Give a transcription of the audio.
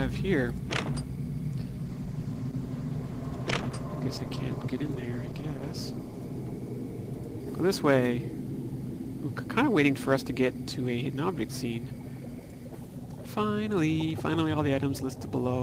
have here? I guess I can't get in there, I guess. Go this way. We're kind of waiting for us to get to a hidden object scene. Finally, finally all the items listed below,